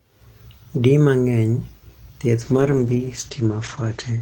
Di mang'eny, thieth mar mbii stima fuate